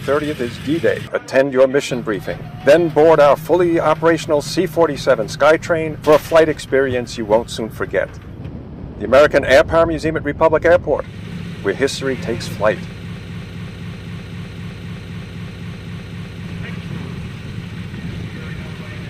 30th is D-Day. Attend your mission briefing. Then board our fully operational C-47 SkyTrain for a flight experience you won't soon forget. The American Airpower Museum at Republic Airport, where history takes flight.